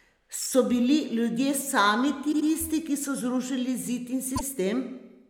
So bili ljudje sami tisti, ki so zrušili zid in sistem?